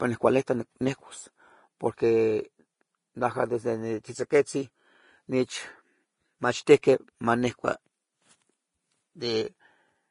pa. nehcualita nehcuas pues, porque, najah desde nitzitziquitzin. nichmachtihqueh manihcua de